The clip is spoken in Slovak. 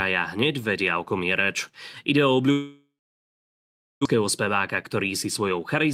kraja hneď vedia, o kom je reč. Ide o trnavského speváka, ktorý si svojou charizmou,